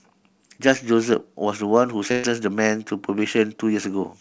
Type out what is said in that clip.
Judge Joseph was the one who sentenced the man to probation two years ago